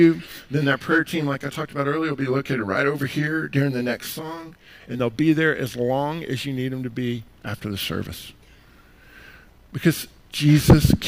you, then that prayer team, like I talked about earlier, will be located right over here during the next song, and they'll be there as long as you need them to be after the service. Because Jesus